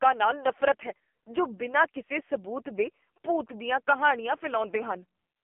ਨਾਲ ਨਫ਼ਰਤ ਹੈ ਜੋ ਬਿਨਾਂ ਕਿਸੇ ਸਬੂਤ ਦੇ ਭੂਤ ਦੀਆਂ ਕਹਾਣੀਆਂ ਫੈਲਾਉਂਦੇ ਹਨ।